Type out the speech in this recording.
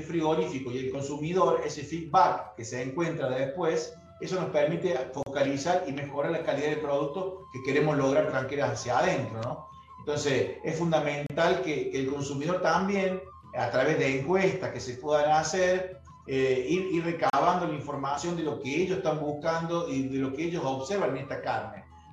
frigorífico y el consumidor, ese feedback que se encuentra después, eso nos permite focalizar y mejorar la calidad del producto que queremos lograr tranquilas hacia adentro, ¿no? Entonces, es fundamental que, el consumidor también, a través de encuestas que se puedan hacer, eh, ir, recabando la información de lo que ellos están buscando y de lo que ellos observan en esta carne.